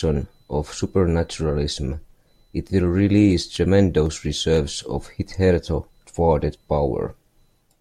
of supernaturalism, it will release tremendous reserves of hitherto thwarted power.